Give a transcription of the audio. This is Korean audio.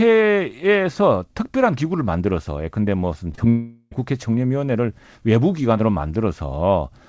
국회에서 특별한 기구를 만들어서 예, 근데 뭐 무슨 청렴위원회 국회 청렴위원회를 외부 기관으로 만들어서